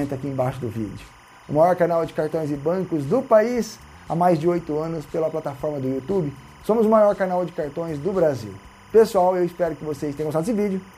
aqui embaixo do vídeo. O maior canal de cartões e bancos do país há mais de oito anos pela plataforma do YouTube. Somos o maior canal de cartões do Brasil. Pessoal, eu espero que vocês tenham gostado desse vídeo.